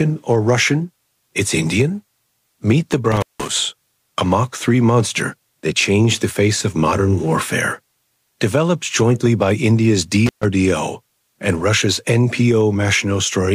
or Russian? It's Indian? Meet the BrahMos, a Mach 3 monster that changed the face of modern warfare. Developed jointly by India's DRDO and Russia's NPO Mashinostroyeniya,